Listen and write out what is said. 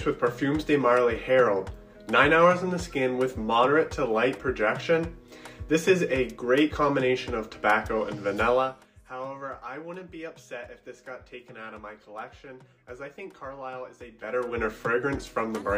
with Parfums de Marly Herod, 9 hours in the skin with moderate to light projection. This is a great combination of tobacco and vanilla. However, I wouldn't be upset if this got taken out of my collection as I think Carlisle is a better winter fragrance from the